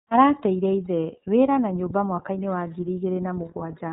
Arateire ithe, wĩra na nyũmba mwakainĩ wa ngiri igĩrĩ na mũgwanja.